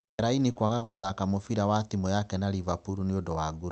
Fellaini kwaga kũthaka mũbiira wa timu yake na Liverpool nĩ ũndũ wa